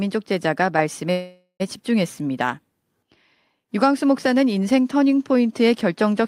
다민족 제자가 말씀에 집중했습니다. 유광수 목사는 인생 터닝 포인트의 결정적